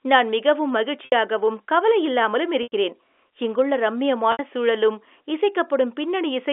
நான் மிகவும் மகிழ்ச்சியாகவும் கவலையில்லாமலும் இருக்கிறேன், இங்குள்ள ரம்மியமான சூழலும் இசைக்கப்படும் பின்னணி